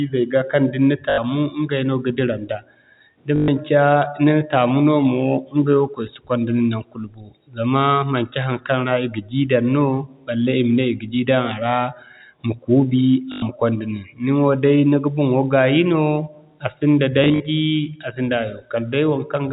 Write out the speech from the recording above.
guuri-zey ga kaŋ da ni na taamu ɲgay no ga dira nda. Da manci ni na taamu no mo bo, ɲgway woo kay si kwanda nin naŋgu kulu bo zama manci haŋkaŋ ra i ga jii daŋ no bo balle i ma ne i ga jii daŋ a ra a ma kuubi, ma konda nin ni mo day ni ga boŋo gaayi no, a sinda daŋji a sinda hayo kala day waŋkaŋ